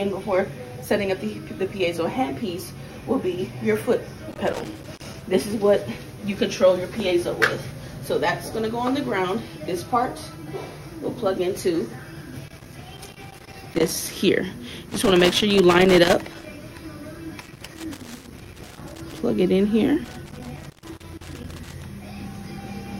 in before setting up the, the piezo handpiece will be your foot pedal. This is what you control your piezo with. So that's gonna go on the ground. This part will plug into this here. just wanna make sure you line it up. Plug it in here.